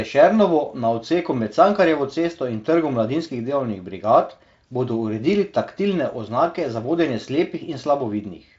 Prešernovo, na odseku med Cankarjevo cesto in Trgom mladinskih delovnih brigad, bodo uredili taktilne oznake za vodenje slepih in slabovidnih.